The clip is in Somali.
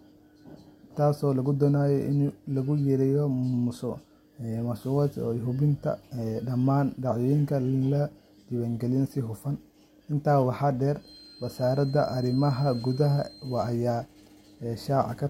lagu yareeyo musuqmaasuqa iyo in la hubiyo in dhammaan dhacdooyinka la diiwaangeliyo si hufan .Intaa waxaa dheer, Wasaaradda Arrimaha Gudaha ayaa shaaca ka